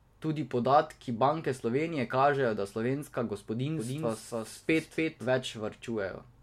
Tudi podatki Banke Slovenije kažejo, da slovenska gospodinjstva spet več varčujejo.